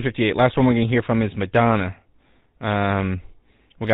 358. Last one we're gonna hear from is Madonna. Um. We got